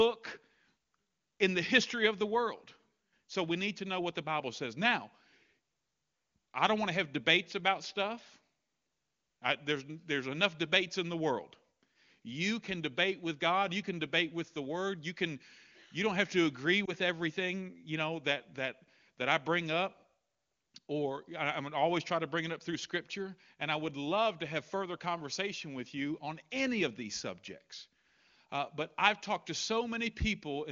book in the history of the world. So we need to know what the Bible says. Now, I don't want to have debates about stuff. I, there's, there's enough debates in the world. You can debate with God, you can debate with the Word, you can you don't have to agree with everything, you know, that that that I bring up or I'm going to always try to bring it up through scripture, and I would love to have further conversation with you on any of these subjects. Uh, but I've talked to so many people in